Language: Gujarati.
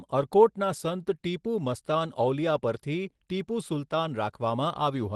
અર્કોટના સંત ટીપુ મસ્તાન ઔલિયા પરથી ટીપુ સુલતાન રાખવામાં આવ્યું